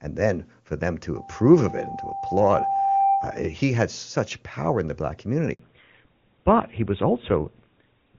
and then for them to approve of it and to applaud uh, he had such power in the black community. But he was also